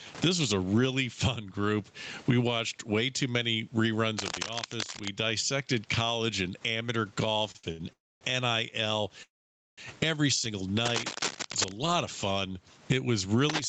This was a really fun group. We watched way too many reruns of The Office. We dissected college and amateur golf and NIL every single night. It was a lot of fun. It was really